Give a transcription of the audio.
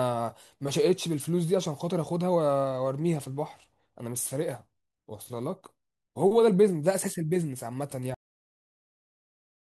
انا ما شقتش بالفلوس دي عشان خاطر اخدها و- وارميها في البحر انا مش سارقها واصله لك وهو ده البيزنس ده اساس البيزنس عامه يعني